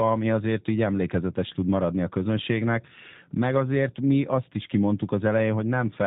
ami azért így emlékezetes tud maradni a közönségnek, meg azért mi azt is kimondtuk az elején, hogy nem